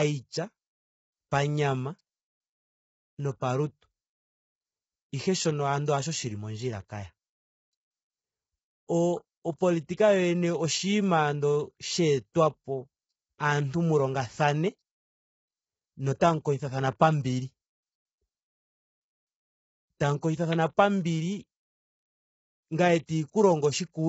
paitya. pakana. nopalutu. Ihe ando shoka hasho shili mondjila kaya. O- opolitika yoyene oshinima andola sheetwa po aantu mu longathane notamu kondjithathana pambili. tamu kondjithathana pambili. ngame tandi ku longo shi